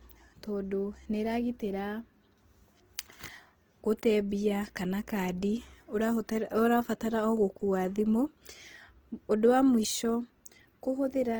tondũ nĩĩragitĩra gũte mbia kana kandi, ũrabatara o gũkũa thimũ. Ũndũ wa mũico kũhũthĩra